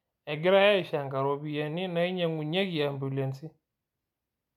Egirai ashanga ropiyani nainyang'unyikie ambiulensi